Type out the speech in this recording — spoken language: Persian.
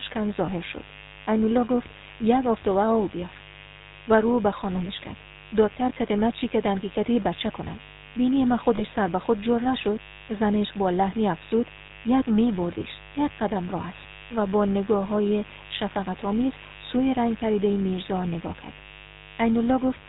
کفشکن ظاهر شد الله گفت یک و او بیار و رو به خانومش کرد دکتر ما چی که دنگی کتی بچه کنن بینی ما خودش سر به خود جور نشد زنش با لحنی افسود یک می بردیش، یک قدم را است و با نگاه های شفقت آمیز سوی رنگ پریده میرزا نگاه کرد. اینولا گفت